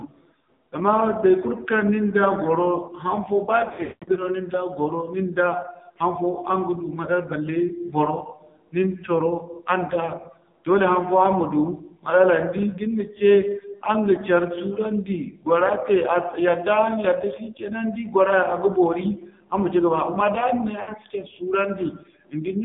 Zama baikulu kaŋ nin da gwaro hanfo ba deena ize no nin da gwaro nin da hanfo araŋ ga du masala balle boro ni coro araŋ da doole hanfo araŋ ma du masala. Ni di da ni na ce araŋ na care suurandi, gwara te at a yadda araŋ yadda shikenan ni di gwara a ga boori araŋ ma cigaba. Amma da araŋ ne si care suurandi idunya